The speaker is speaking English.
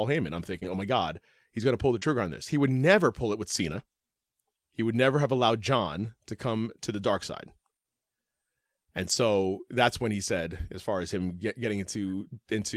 Heyman. I'm thinking, oh my God, he's going to pull the trigger on this. He would never pull it with Cena he would never have allowed John to come to the dark side. And so that's when he said, as far as him get, getting into into